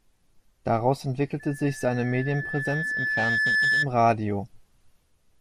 Daraus entwickelte sich seine Medienpräsenz im Fernsehen und im Radio.